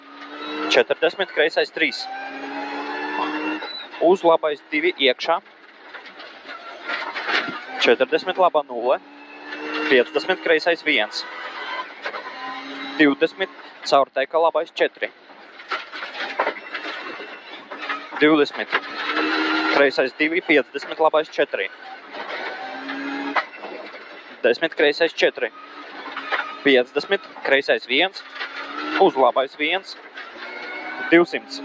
40, kreisais 3, uz labais 2 iekšā, 40, labā 0, 50, kreisais 1, 20, caur teika labais 4. 20, kreisais 2, 50, labais 4, 10, kreisais 4, 50, kreisais 1, uz labais 1, 200,